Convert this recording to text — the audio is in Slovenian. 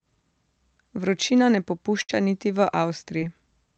Vročina ne popušča niti v Avstriji.